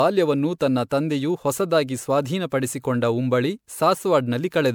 ಬಾಲ್ಯವನ್ನು ತನ್ನ ತಂದೆಯು ಹೊಸದಾಗಿ ಸ್ವಾಧೀನಪಡಿಸಿಕೊಂಡ ಉಂಬಳಿ, ಸಾಸ್ವಾಡ್ ನಲ್ಲಿ ಕಳೆದರು.